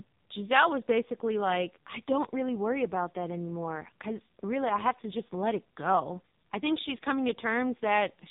Gizelle was basically like, I don't really worry about that anymore because really I have to just let it go. I think she's coming to terms that